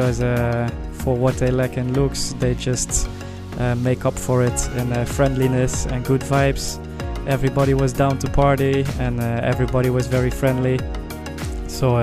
uh, for what they lack in looks, they just uh, make up for it in uh, friendliness and good vibes. Everybody was down to party and uh, everybody was very friendly. So